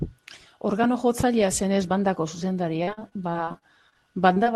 Organo-jotzailea zenez bandako zuzendaria, bada, banda